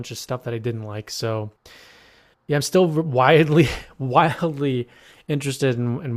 of stuff that I didn't like. So yeah, I'm still wildly wildly interested in, in